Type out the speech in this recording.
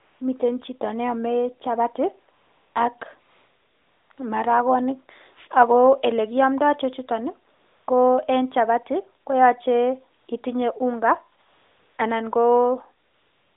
miten chito neame chapati ak maragonik ago olekiamndo ichechuton ko en chapati koyoche itinye unga anan ko